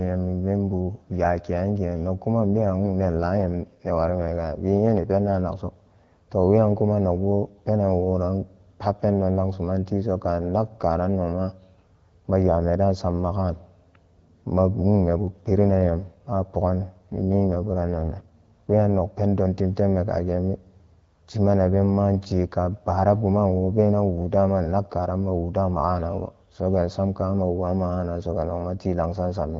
nyam i membu yake an geen nokkumanbe nok kuma nbewa wuu deen iaa nyam newari mega wi nyeni pen daan nagso to weyan kuma nogbo penan nworan pat pendon lanksuman tiso kanak karan nogma na ya me daan sammaganan ma nwuume bupri nan nyam a pogan a mimeburannan weyan nog pendon timte me kageen be jimana ben maan je ka bara ba ma nwo benan wudaan ma nnag karan ma wudaan magaanan soga nsam ka aan ma wuan maganan soga nok ma tii lansan sammi